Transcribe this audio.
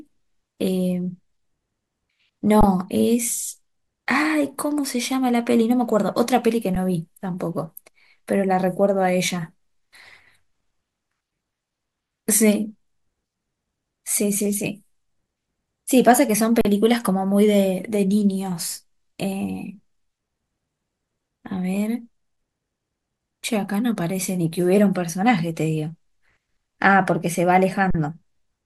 Eh, no, es. Ay, ¿cómo se llama la peli? No me acuerdo. Otra peli que no vi tampoco. Pero la recuerdo a ella. Sí, sí, sí, sí. Sí, pasa que son películas como muy de, de niños. Eh, a ver. Che, acá no parece ni que hubiera un personaje, te digo. Ah, porque se va alejando.